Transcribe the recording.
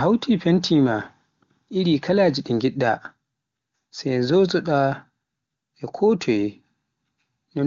hawti penti ma iri kalaaji ɗi ngiɗɗa, sai zozoɗa ko toye nonno